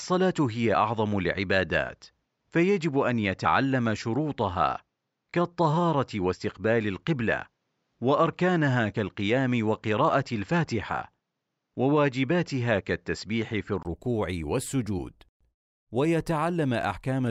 فالصلاه هي اعظم العبادات فيجب ان يتعلم شروطها كالطهاره واستقبال القبله واركانها كالقيام وقراءه الفاتحه وواجباتها كالتسبيح في الركوع والسجود ويتعلم احكام